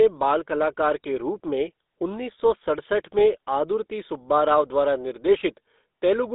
बाल कलाकार के रूप में उन्नीस सौ सड़सठ में आदुर्ति सुब्बा राव द्वारा निर्देशित तेलुगु